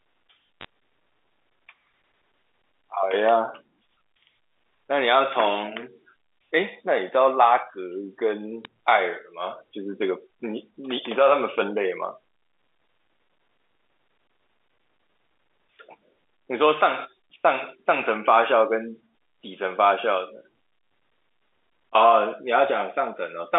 好呀。那你要从，诶，那你知道拉格跟艾尔吗？就是这个，你你你知道他们分类吗？你说上上上层发酵跟底层发酵的哦，你要讲上层哦，上